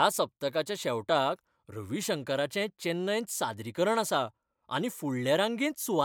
सप्तकाच्या शेवटाक रवी शंकराचें चेन्नयंत सादरीकरण आसा आनी फुडले रांगेंत सुवात